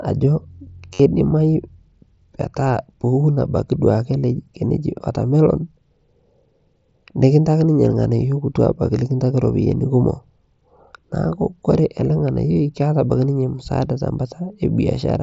ajo kedimai peetaa euun abaki duake eneji watermelon. Nikintaki ninye elng'anaiyo kutua abaki likintaki ropiani kumook. Naaku kore ele ng'anayoi keeta abaki ninye msaada te mbaata e biashara